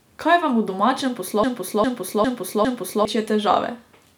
Kaj vam v domačem poslovnem največje težave?